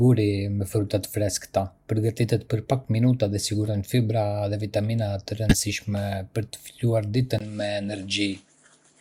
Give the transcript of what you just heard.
bollguri me fruta të freskëta. Përgatitet për pak minuta dhe siguron fibra dhe vitamina të rëndësishme për të filluar ditën me energji.